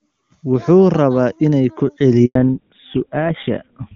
Wuxuu rabaa inay ku celiyaan su'aasha